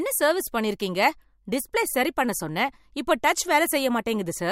என்ன சர்வீஸ் பண்ணியிருக்கீங்க, டிஸ்பிளே சரி பண்ண சொன்னேன், இப்ப டச் வேலை செய்ய மாட்டேங்கிது